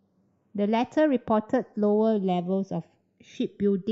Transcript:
the latter reported lower levels of shipbuilding